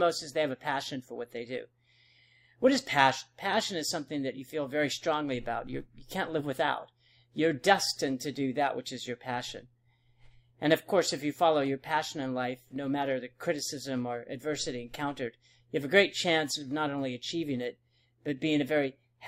is they have a passion for what they do. What is passion? Passion is something that you feel very strongly about. You, you can't live without. You're destined to do that which is your passion. And of course, if you follow your passion in life, no matter the criticism or adversity encountered, you have a great chance of not only achieving it, but being a very